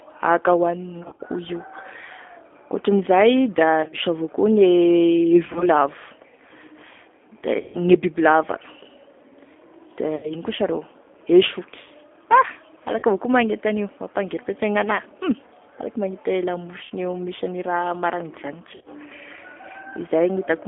aka hohanign'akoho io, ankoatran'izay da misy avao koa gne voalavo, da gne bibilava, da ino koa sa rô, e soky ah alako avao koa gne magnenty an'io, mangeripepegny anah hum alako e mahita e lamosin'io misy gne raha maranindranitra io, izay gn'itako